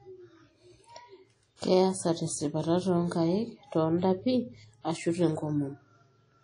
Keasa tesipata toonkaik, toondapi, ashu tenkomom.